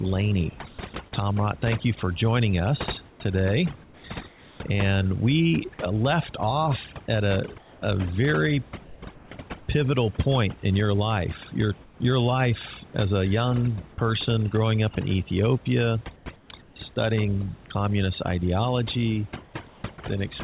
Layne. Tamrat, thank you for joining us today. And we uh, left off at a, a very pivotal point in your life, your, your life as a young person growing up in Ethiopia, studying communist ideology, then